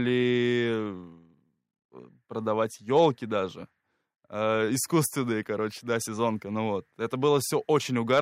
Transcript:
пробовали Э, продавать елки даже. Э, искусственные, короче, да, сезонка, ну вот. Это было все очень угарно,